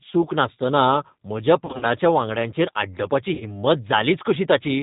चूक नासतना म्हज्या पंगडाच्या वांगड्यांचेर आड्डुपाची हिंमत जालीच कशी ताची?